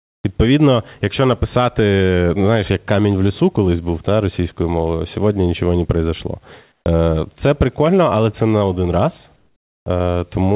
Відповідно, якщо написати, знаєш, як камінь в лісу колись був та, російською мовою, сьогодні нічого не произошло. Е, це прикольно, але це не один раз. Е, тому,